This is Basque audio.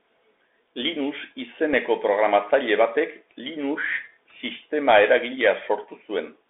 Linus izeneko programatzaile batek Linux sistema eragilea sortu zuen.